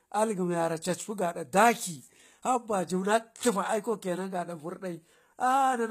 algemiwara cacpindawa daɗə naba jibna dlipa aikwak kenan gadda purdai aa